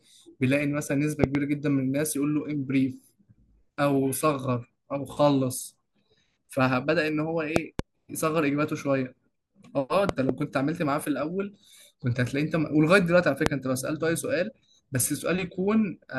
بيلاقي ان مثلا نسبه كبيره جدا من الناس يقول له امبريف او صغر او خلص فبدا ان هو ايه يصغر اجاباته شويه اه انت لو كنت عملت معاه في الاول كنت هتلاقي انت ولغايه دلوقتي على فكره انت لو سالته اي سؤال بس السؤال يكون